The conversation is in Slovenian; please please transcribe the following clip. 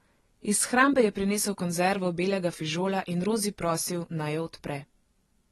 Iz shrambe je prinesel konzervo belega fižola in Rozi prosil, naj jo odpre.